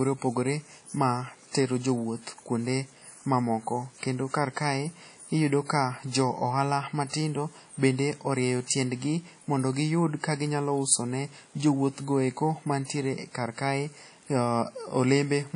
opogore matero jowuoth kuonde mamoko kendo karkae iyudo ka jo ohala matindo bende orieyo tiendgi mondo giyud kaginyalo usone jowuoth goeko mantiere karkae olembe